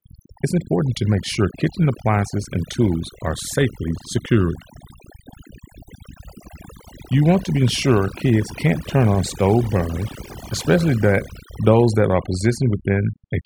it's important to make sure kitchen appliances and tools are safely secured. You want to be sure kids can't turn on stove burners, especially that those that are positioned within a